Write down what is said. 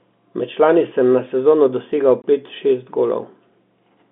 Med člani sem na sezono dosegal pet, šest golov.